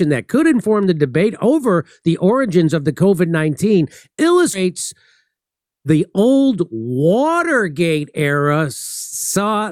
that could inform the debate over the origins of the COVID 19 illustrates the old Watergate era saw